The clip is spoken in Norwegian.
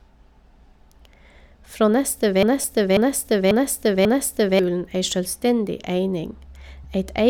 Frå neste høgskulen ei sjølvstendig eining, eit